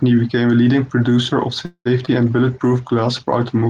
became a leading producer of safety and bullet-proof glass for